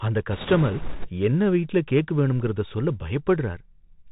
அந்த கஸ்டமர் என்ன வெயிட்ல கேக் வேணும்ங்கிறத சொல்ல பயப்படறார்.